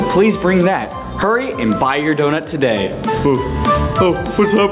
please bring that. Hurry and buy your donut today. Oh, oh what's